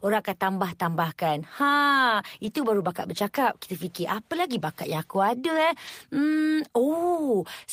orang akan tambah-tambahkan ha itu baru bakat bercakap kita fikir apa lagi bakat yang aku ada eh hmm oh